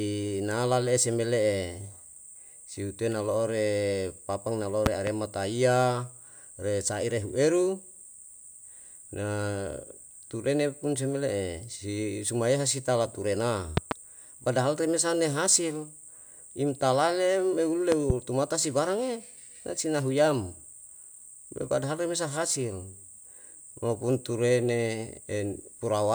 nala le'e se me le'e. Si utuwe nalo'o re papang nalo'o re aremataiya, re saire hueru, na turene pun se me le'e, si sumayasa taulatu rena padahal tei mesa ne hasil, imtalale ehu, ehu lehu tumasi barange, na sinahu yam, me padahal remesa hasil, lokun turene, en